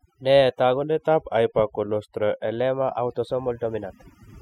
Nee taakunetaab Hypercholesterolema, autosomal dominant?